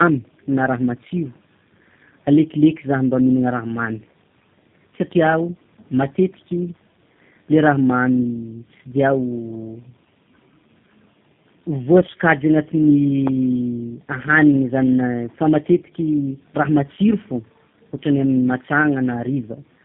mamy na raha matsiro alekileky zah mba mihinana raha mamy satria o matetiky le raha mamy tsy dia voasokajy agnatin'ny ahagniny zany fa matetiky raha matsiro fôgna ohatra ny amy mantsagna na hariva